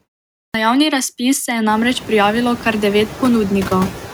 Na javni razpis se je namreč prijavilo kar devet ponudnikov.